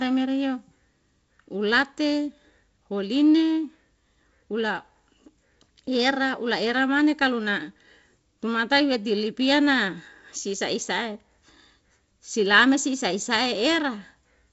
mereo ulate uline ula era ula era mane kalu na matai na sisa isa silame si isa isa e era